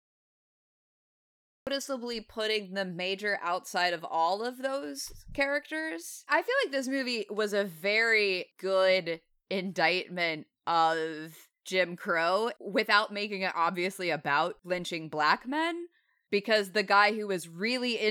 noticeably putting the major outside of all of those characters. I feel like this movie was a very good indictment of Jim Crow without making it obviously about lynching black men because the guy who is really